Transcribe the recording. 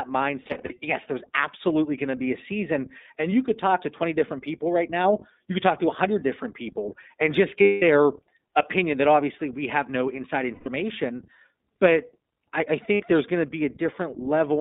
mindset that yes, there's absolutely going to be a season. And you could talk to 20 different people right now. You could talk to 100 different people and just get their opinion that obviously we have no inside information. But I, I think there's going to be a different level